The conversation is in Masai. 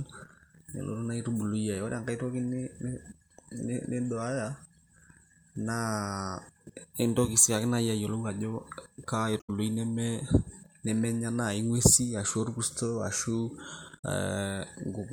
nelotu ina aitubului aye ore enkay toki ni niduaya naa intoki sii ake naaji ayiolou ajo kaa aitubului nemenya naaji ing'uesi ashu orkurto ashu